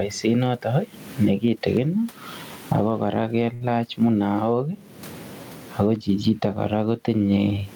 kiroisit noto nekitikin ako kora kelach munaok ako chichito kora kotinye